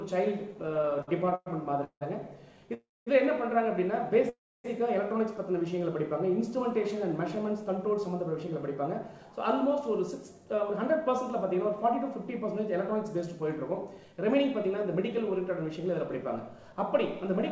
ஒரு child department மாதிரிங்க இதில் என்ன பண்ணுறாங்க அப்படின்னா பேசிக்காக எலக்ட்ரானிக்ஸ் பற்றின விஷயங்களை படிப்பாங்க இன்ஸ்ட்ருமெண்டேஷன் அண்ட் மெஷர்மெண்ட்ஸ் கண்ட்ரோல் சம்மந்தப்பட்ட விஷயங்களை படிப்பாங்க ஸோ ஆல்மோஸ்ட் ஒரு சிக்ஸ் ஒரு ஹண்ட்ரட் பர்சன்ட்ல பார்த்தீங்கன்னா ஒரு forty to fifty percentage electronics based போயிட்டு இருக்கும் ரிமைனிங் பார்த்தீங்கன்னா இந்த மெடிக்கல் ஓரியன்டான விஷயங்கள் இதில் படிப்பாங்க அப்படி அந்த